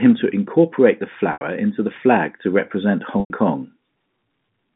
him to incorporate the flower into the flag to represent Hong Kong.